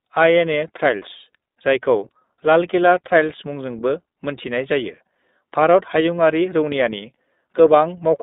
"INA trials, जायखौ Lal Qila trials मुंजोंबो मोनथिनाय जायो, भारत हायुङारि रौनियानि गोबां